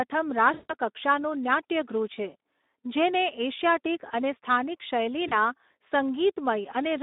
પ્રથમ રાષ્ટ્ર કક્ષાનું નાટ્યગૃહછે જેને એશિયાટિક અને સ્થાનિક શૈલીના સંગીતમય અને